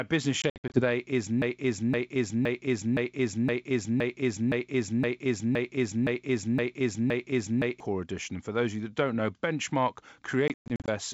business shaper today is Nick encore edition. And for those of you that don't know, Benchmark creates and invests